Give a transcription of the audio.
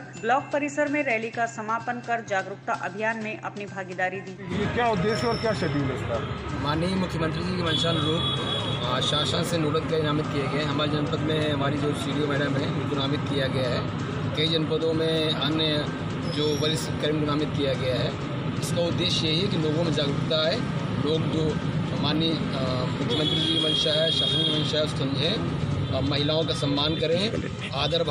block परिसर में rally का समापन कर जागरूकता अभियान में अपनी भागीदारी दी ये क्या उद्देश्य और क्या शेड्यूल माननीय मुख्यमंत्री जी की मंशा अनुरूप शासन से नूरत का नामित किए गए हैं हमारे जनपद में हमारी जो सी मैडम है उनको नामित किया गया है कई जनपदों में अन्य जो वरिष्ठ कर्मी को नामित किया गया है इसका उद्देश्य यही है कि लोगों में जागरूकता आए लोग जो माननीय मुख्यमंत्री जी मंशा है शासन की मंशा है समझें महिलाओं का सम्मान करें आदर